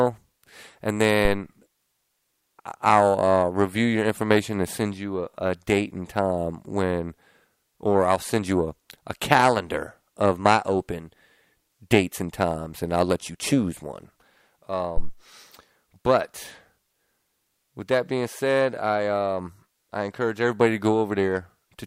and then I'll uh, review your information and send you a, a, date and time when, or I'll send you a, a calendar of my open dates and times, and I'll let you choose one. Um, but with that being said, I um, I encourage everybody to go over there to